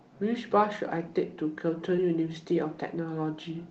Which Bus should I Take to Curtin University of Technology